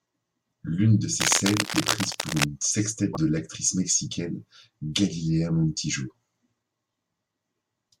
L’une de ses scènes est prise pour une sex-tape de l’actrice mexicaine Galilea Montijo.